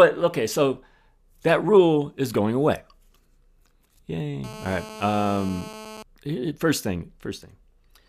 but okay, so that rule is going away. Yay. All right. Um, first thing, first thing.